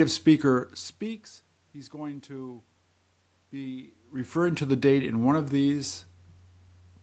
speaker speaks, he's going to be referring to the date in one of these